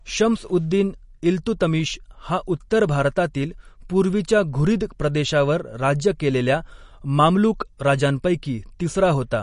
शम्सउद्दिन इल्तुतमिश हा उत्तर भारतातील पूर्वीच्या घुरीद प्रदेशावर राज्य केलेल्या मामलुक राजांपैकी तिसरा होता.